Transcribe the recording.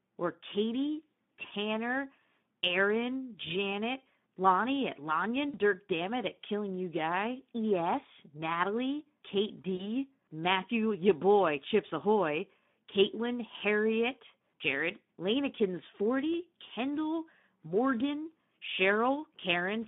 or Katie, Tanner, Aaron, Janet, Lonnie at Lanyon, Dirk Dammit at Killing You Guy, ES, Natalie, Kate D, Matthew, your boy, Chips Ahoy, Caitlin, Harriet, Jared, Lanekin's 40, Kendall, Morgan, Cheryl, Karen,